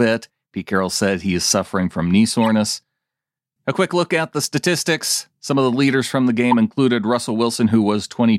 bit. Pete Carroll said he is suffering from knee soreness. A quick look at the statistics. Some of the leaders from the game included Russell Wilson, who was 22